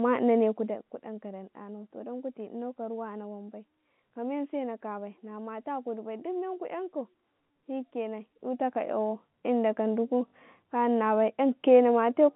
inane ku kuɗan ka dan ɗanau to dan kuti inau ka ruwa wan bai kamen sena ka bai na mata diku bai gidmen ku yan kau shikenan yutaka yawau inda kan duku ƙwaye na mate